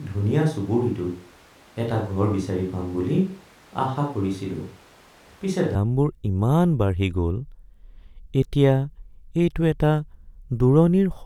ধুনীয়া চুবুৰীটোত এটা ঘৰ বিচাৰি পাম বুলি আশা কৰিছিলো পিছে দামবোৰ ইমান বাঢ়ি গ’ল এতিয়া এইটো এটা দূৰণিৰ